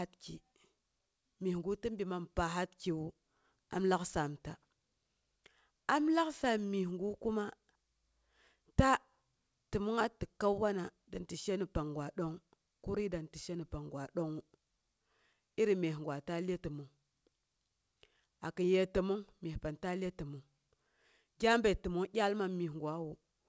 pasarki myesgu ti bi man pasarki wu, am lak saamta, am laak saam myesgu kuma ta tənongngat ti kəu wani dang ti shenong panggwa dong, kurii ta ti sheni panggwa dongngu, iri myesgwa ta lye təmong. A kinye təmong ta lye təmong. gya bəi təmong dyaal man myesgwawu